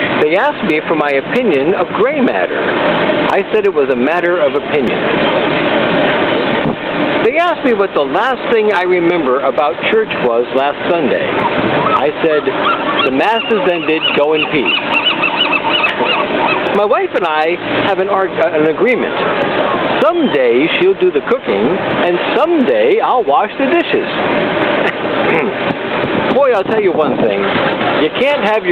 They asked me for my opinion of gray matter. I said it was a matter of opinion. They asked me what the last thing I remember about church was last Sunday. I said, the Mass is ended, go in peace. My wife and I have an, uh, an agreement. Someday she'll do the cooking, and someday I'll wash the dishes. Boy, I'll tell you one thing. You can't have